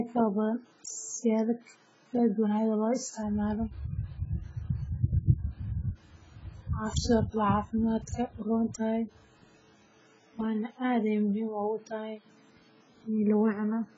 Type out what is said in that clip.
ka geesta nidaaminta cadaadiska.